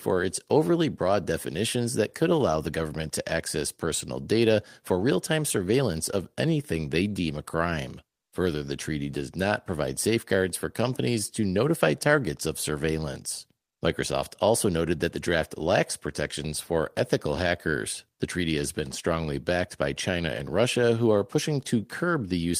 for its overly broad definitions that could allow the government to access personal data for real time surveillance of anything they deem a crime. Further, the treaty does not provide safeguards for companies to notify targets of surveillance. Microsoft also noted that the draft lacks protections for ethical hackers. The treaty has been strongly backed by China and Russia, who are pushing to curb the use